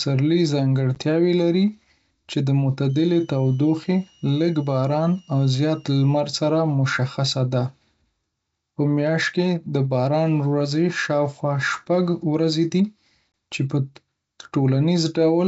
پسرلي ځانګړتیاوې لري، چې د معتدلې تودوخې، لږ باران، او زیات لمر سره مشخصه ده. په میاشت کې د باران ورځې شاوخوا شپږ ورځې دي، چې په ټولنیز ډول